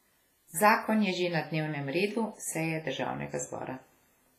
Zakon je že na dnevnem redu seje državnega zbora.